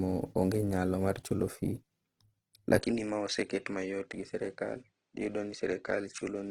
somo onge nyalo mar chulo fees lakini ma oseket mayot gi sirikal, iyudoni sirikal chulo